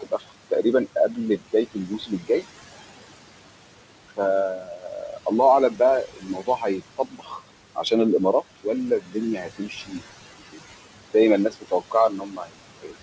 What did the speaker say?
هتبقى في تقريبا قبل بداية الموسم الجاي فالله اعلم بقى الموضوع هيتطبخ عشان الامارات ولا الدنيا هتمشي زي ما الناس متوقعه ان هم هي... هي...